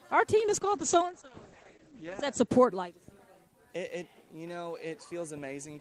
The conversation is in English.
our team is called the so and so. Yeah. What's that support like? It, it, you know, it feels amazing